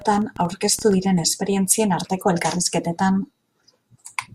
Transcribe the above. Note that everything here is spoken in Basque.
aurkeztu diren esperientzien arteko elkarrizketan...